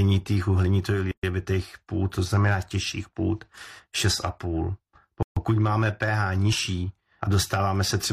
hlinitých, u hlinitojlivitých půd, to znamená těžších půd, 6,5. Pokud máme pH nižší a dostáváme se třeba